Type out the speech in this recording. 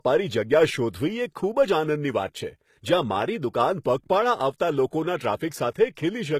વ્યાપારી જગ્યા શોધવી એ ખૂબ જ આનંદની વાત છે, જ્યાં મારી દુકાન પગપાળા આવતા લોકોના ટ્રાફિક સાથે ખીલી